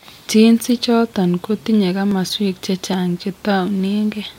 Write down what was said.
Genes ichoton kotiinye kamaswek chechang chetaunen gee